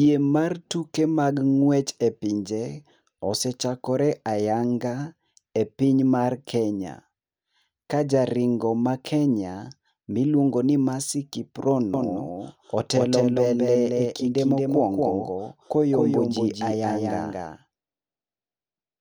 Piem mar tuke mag ng'wech epinje osee chakore ayanga epiny mar Kenya. Kajaringo ma Kenya miluongo ni Mercy Kiprono otelo mbele ekinde mokuongo koyombo ji ayanga.